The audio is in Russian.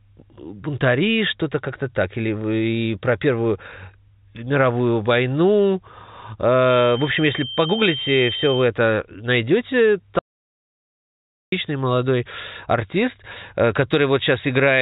бунтари, что-то как-то так, или и про Первую мировую войну. Э, в общем, если погуглите, все вы это найдете. энергичный молодой артист, который вот сейчас играет